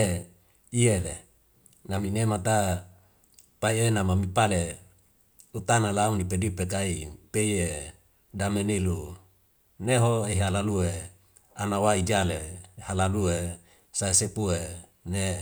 iyele nami ne mata pai ena mami pale utana launi pedi pekai pei dame nelu neho eha lalue anu wae jale halalue sai sepu'e ne